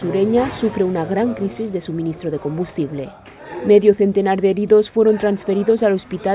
sureña sufre una gran crisis de suministro de combustible. Medio centenar de heridos fueron transferidos al hospital